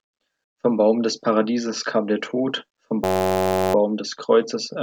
Vom Baum des Paradieses kam der Tod, vom Baum des Kreuzes